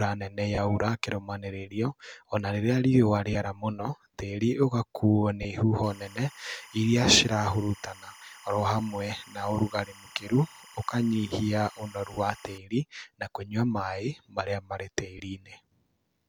nene yaura kirũmanĩrĩrio, ona rĩrĩa riũwa rĩara mũno, tĩri ũgakuo nĩ huho nene iria cirahurutana, oro hamwe na ũrugarĩ mũkĩru ũkanyihia ũnoru wa tĩri na kũnyua maaĩ marĩa marĩ tĩri-inĩ.